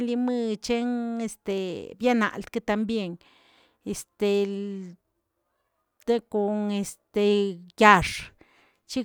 limaən chen este yenalkt también este tekon este yaax,